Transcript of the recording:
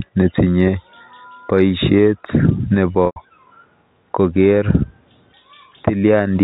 netinye boishet nepo koker tiliandit